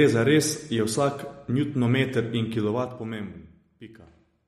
zares, je vsak njutonmeter in kilovat pomemben, pika.